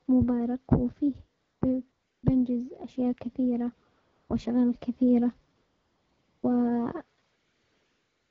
مبارك وفيه بنجز اشياء كثيرة واشغال كثيرة ولما